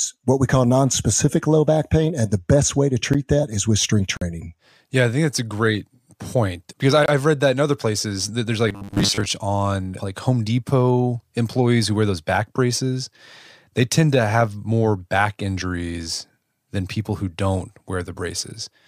what we call non-specific low back pain and the best way to treat that is with strength training yeah i think that's a great point because I, have read that in other places that there's like research on like Home Depot employees who wear those back braces. They tend to have more back injuries than people who don't wear the braces,